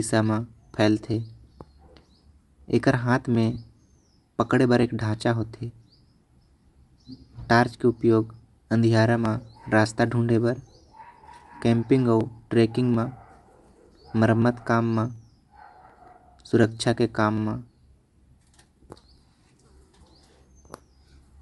दिसा म चलते एकर हाथ म पकड़े खातिर। एक ढांचा होते टॉर्च के अंधियारा में रास्ता ढूंढे। बार कैंपिंग आऊ ट्रेकिंग म मरम्मत काम म सुरक्षा के कम म।